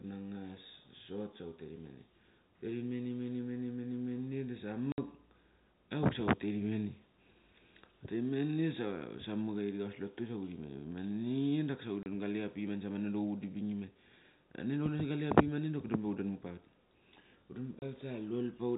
nangas sot sa hutet imene. Hutet imene imene imene imene imene da samak, auksa hutet imane, hutet imene sa samak ia iramka haus lotu sa huri mane dakisa hudan galicha apik samono huni di bing doki deng pe huden mak pavat. Huden mak pa vat sa lul pa hut